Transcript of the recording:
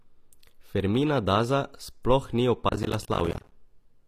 Fermina Daza sploh ni opazila slavja.